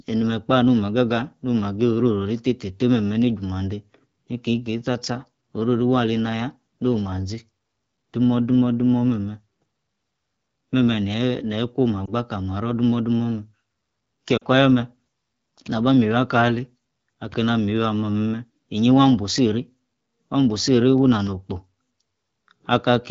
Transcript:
enime kpa noma aga-ga no-ma ageyi oro-ro-ri tie-tie meme iju-mande ikeyi keyi sta-sta oro-ri wa aleni ayah noma azi demo-demo meme neyi ikwom oh ma-aba kali maro mah-domodoma-men kie ku ya mer na miwi aku aley akemi ameyi amem iyi-yin- wabu isi-eri abun isi eri wo-na-no-okpo aka-ki